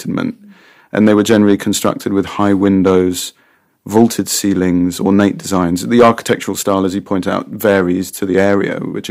enlightenment. And they were generally constructed with high windows, vaulted ceilings, ornate designs. The architectural style, as you point out, varies to the area, which